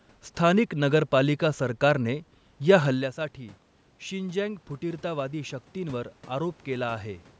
स्थानिक नगरपालिका सरकारने या हल्ल्यासाठी 'शिंजँग फुटीरतावादी शक्तींवर' आरोप केला आहे.